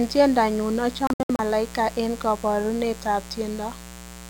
tiendonyun achomin malaika en koborunet ab teendo